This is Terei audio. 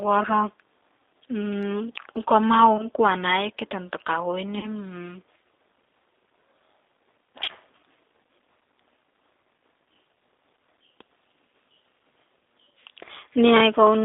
nkomma unn kuanai oke tokaguoro, mne oigou